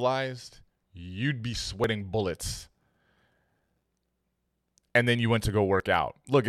breathalyzed, you'd be sweating bullets. And then you went to go work out. Look,